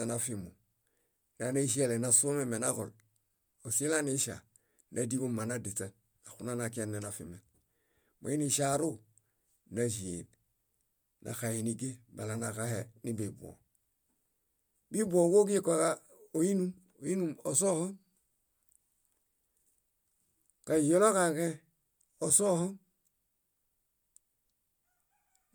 naźanafimu. Nana íŝiale nasuomiamenaġol osilaniŝa, nádiḃu mma nadiśen naxunanakiġanenafimen. Moiniŝaru, náĵeen, náxahenige balanaġahe nibibuõ. Bibuõ kóġie koo óinum, óinum osohom, kahielo kaġẽ osohom.